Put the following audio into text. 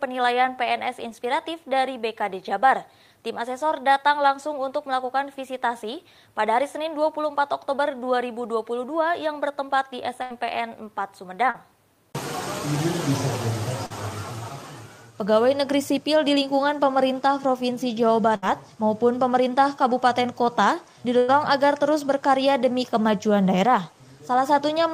penilaian PNS inspiratif dari BKD Jabar. Tim asesor datang langsung untuk melakukan visitasi pada hari Senin 24 Oktober 2022 yang bertempat di SMPN 4 Sumedang. Pegawai negeri sipil di lingkungan pemerintah Provinsi Jawa Barat maupun pemerintah kabupaten kota didorong agar terus berkarya demi kemajuan daerah. Salah satunya